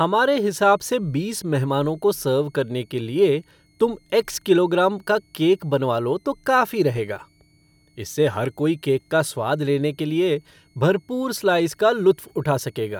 हमारे हिसाब से बीस मेहमानों को सर्व करने के लिए, तुम एक्स किलोग्राम का केक बनवा लो तो काफ़ी रहेगा। इससे हर कोई केक का स्वाद लेने के लिए भरपूर स्लाइस का लुत्फ़ उठा सकेगा।